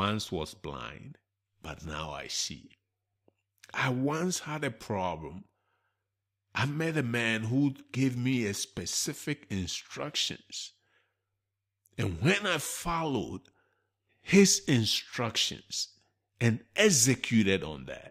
once was blind, but now I see. I once had a problem. I met a man who gave me a specific instructions and when I followed his instructions and executed on that,